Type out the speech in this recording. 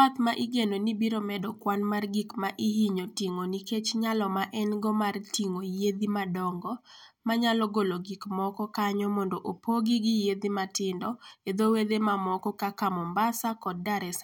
wath ma igeno ni biro medo kwan mar gik ma ihinyo ting'o nikech nyalo ma en go mar ting'o yiedhi madongo ma nyalo golo gik moko kanyo mondo opoggi gi yiedhi matindo e dho wedhe mamoko kaka Mombasa kod Dar-es-Salaam,